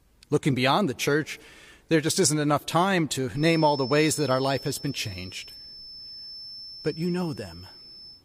Looking beyond the church, there just isn't enough time to name all the ways that our life has been changed. But you know them,